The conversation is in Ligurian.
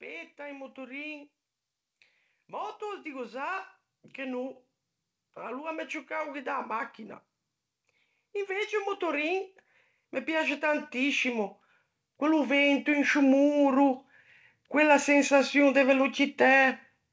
vespetta, un motorin. Möto, ô diggo za, che no, aloa m'é ciù cao guiddâ a machina. Invece o motorin me piaxe tantiscimo, quello vento in sciô moro, quella sensaçion de velocitæ.